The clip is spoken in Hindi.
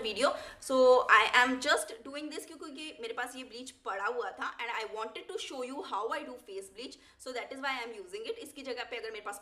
video so I am just doing this क्योंकि मेरे पास ये ब्लीच पड़ा हुआ था and I wanted to show you how I do face bleach so that is why I am using it इसकी जगह पे अगर मेरे पास